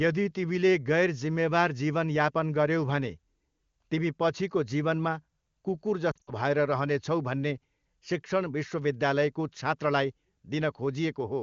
यदि तिमीले गैरजिम्मेवार जीवन यापन गर्यौ भने तिमी पछिको जीवनमा कुकुर जस्तो भएर रहने छौ भन्ने शिक्षण विश्वविद्यालयको छात्रलाई दिन खोजिएको हो।